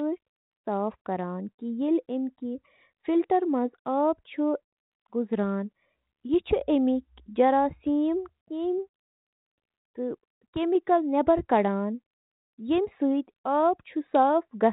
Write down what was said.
پٲدٕ کرنہٕ خٲطرٕ بجلی ہنٛد استعمال کران یُس روٹی ٹوسٹس منٛز براؤن چُھ کران۔ ٹوسٹر اوون چِھ برقی کرنٹ سۭتۍ کوائلن ہنٛد ذریعہٕ تیار گژھن وٲل انفراریڈ تابکٲری ہنٛد استعمال کٔرتھ